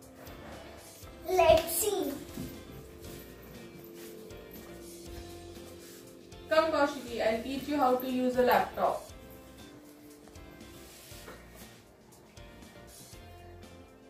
Let's see. Come Kaushiki, I'll teach you how to use a laptop.